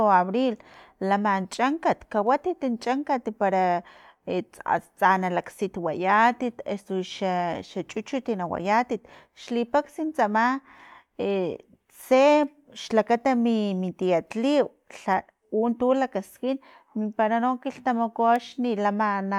abril man chankan kawatit chankat para e- t- tsa na sitwayatit usu xa- xa chuchut nawayatit xlipaksa tsama tse xlakata mi- mi tietliw lha u tu lakaskin mimpara no kilhtamaku axni lama na